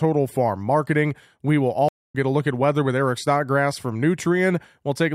Total Farm Marketing. We will also get a look at weather with Eric Snodgrass from Nutrien. We'll take a